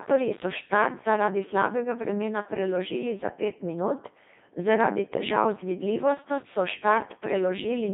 so štart zaradi slabega vremena preložili za pet minut, zaradi težav z vidljivostjo so štart preložili